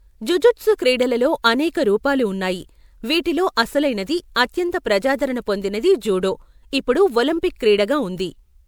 Jujutsu క్రీడలలో అనేక రూపాలు ఉన్నాయి, వీటిలో అసలైనది అత్యంత ప్రజాదరణ పొందినది జూడో, ఇప్పుడు ఒలింపిక్ క్రీడగా ఉంది.